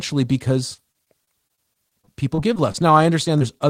because people give less. Now, I understand there's